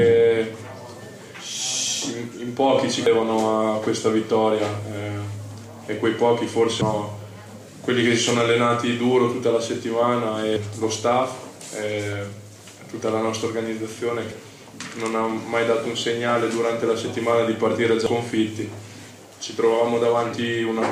che in, pochi ci credevano a questa vittoria eh, e quei pochi forse erano quelli che si sono allenati duro tutta la settimana e lo staff e tutta la nostra organizzazione non ha mai dato un segnale durante la settimana di partire già sconfitti. Ci trovavamo davanti una